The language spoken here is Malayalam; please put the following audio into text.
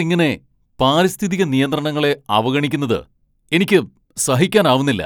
ഇങ്ങനെ പാരിസ്ഥിതിക നിയന്ത്രണങ്ങളെ അവഗണിക്കുന്നത് എനിക്ക് സഹിക്കാനാവുന്നില്ല.